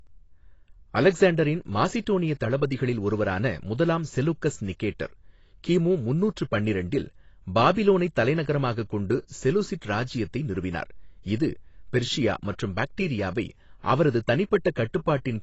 அலெக்சாண்டரின் மாசிடோனிய தளபதிகளில் ஒருவரான முதலாம் செலூக்கஸ் நிகேட்டர், கிமு முந்நூற்று பன்னிரெண்டில் பாபிலோனைத் தலைநகரமாகக் கொண்டு செலூசிட் இராஜ்ஜியத்தை நிறுவினார், இது பெர்ஷியா மற்றும் பாக்ட்ரியாவை அவரது தனிப்பட்ட கட்டுப்பாட்டின்